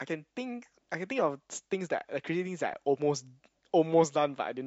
I can think I can think of things that like crazy things that I almost almost done but I didn't